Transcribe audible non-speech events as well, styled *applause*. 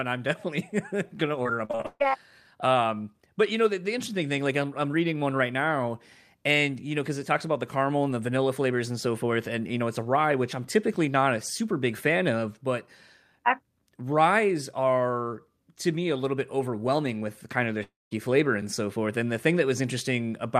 I'm definitely *laughs* gonna order a bottle. Yeah. Um, but you know, the, the interesting thing, like I'm, I'm reading one right now, and you know, because it talks about the caramel and the vanilla flavors and so forth, and you know, it's a rye, which I'm typically not a super big fan of, but ryes are to me a little bit overwhelming with kind of their flavor and so forth. And the thing that was interesting